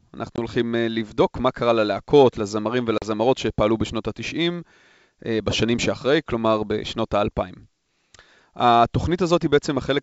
אנחנו הולכים אה, לבדוק מה קרה ללהקות, לזמרים ולזמרות שפעלו בשנות התשעים, אה, בשנים שאחרי, כלומר בשנות האלפיים. התוכנית הזאת היא בעצם החלק